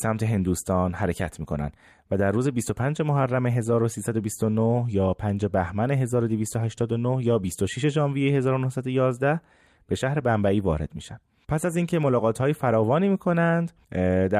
سمت هندوستان حرکت میکنند و در روز 25 محرم 1329 یا 5 بهمن 1289 یا 26 ژانویه 1911 به شهر بمبئی وارد میشن پس از اینکه ملاقات های فراوانی می کنند در